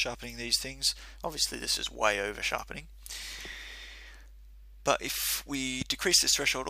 sharpening these things obviously this is way over sharpening but if we decrease this threshold